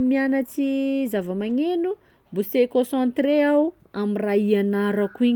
mianatsy zava-maneno mbô se concentré aho amy raha ianarako